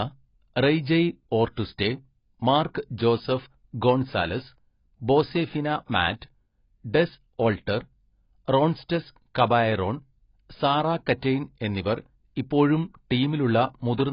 റെയ്ജയ് ഓർട്ടുസ്റ്റെ, Mark Joseph Gonzalez, ബോസെഫിന Matt, ഡെസ് ഓൾട്ടർ, റോൺസ്റ്റഡ് കബായെറോൺ, സാറാ കറ്റെയ്ൻ എന്നിവർ ഇപ്പോഴും ടീമിലുള്ള മുതിർന്ന